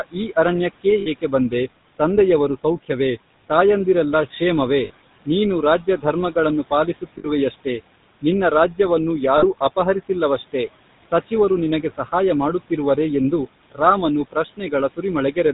ಈ ಅರಣ್ಯಕ್ಕೇ ಏಕೇಬಂದೆ ತಂದೆಯವರು ಸೌಖ್ಯವೇ, ತಾಯಂದಿರೆಲ್ಲ ಕ್ಷೇಮವೇ, ನೀನು ರಾಜ್ಯಧರ್ಮಗಳನ್ನು ಪಾಲಿಸುತ್ತಿರುವೆಯಷ್ಟೇ ನಿನ್ನ ರಾಜ್ಯವನ್ನು ಯಾರೂ ಅಪಹರಿಸಿಲ್ಲವಷ್ಟೆ ಸಚಿವರು ನಿನಗೇ ಸಹಾಯ ಮಾಡುತ್ತಿರುವರೆ ಎಂದು ರಾಮನು ಪ್ರಶ್ನೆಗಳ ಸುರಿಮಳೆಗರೆದನು